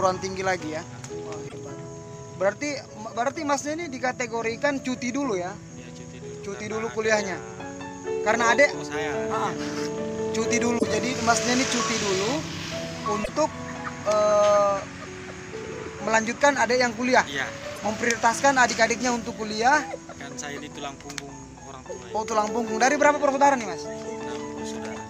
perguruan tinggi lagi ya iya. oh, hebat berarti berarti masnya ini dikategorikan cuti dulu ya, Iya, cuti dulu, cuti dulu kuliahnya karena oh, ada ah, cuti dulu jadi masnya ini cuti dulu untuk uh, melanjutkan adik yang kuliah iya. memprioritaskan adik-adiknya untuk kuliah kan saya di tulang punggung orang tua oh tulang punggung dari berapa perputaran nih mas enam bersaudara